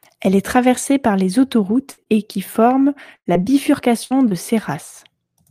Elle est traversée par les autoroutes et qui forment la Bifurcation de Ceyras.